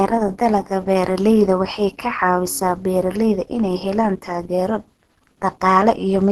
Dalagga Beeralayda waxay ka caawisaa beeralayda inay helaan taageero dhaqaale iyo